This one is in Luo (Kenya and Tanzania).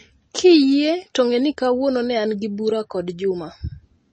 Kiyie to ng'eni kawuono ne an gi bura kod Juma